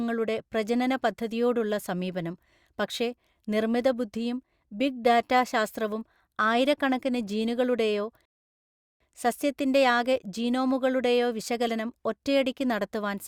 പ്രജനനപദ്ധതിയോടുള്ള സമീപനം, പക്ഷെ നിർമിതബുദ്ധിയും ബിഗ് ഡാറ്റാ ശാസ്ത്രവും ആയിരക്കണക്കിന് ജീനുകളുടെയോ സസ്യത്തിൻ്റെയാകെ ജീനോമുകളുടെയോ വിശകലനം ഒറ്റയടിക്ക് നടത്തുവാൻ